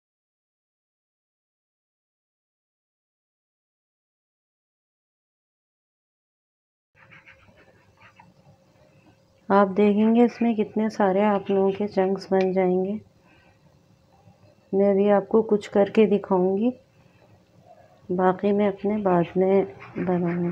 आप देखेंगे इसमें कितने सारे आप लोगों के चंक्स बन जाएंगे मैं भी आपको कुछ करके दिखाऊंगी बाकी मैं अपने बाद में बनाऊंगी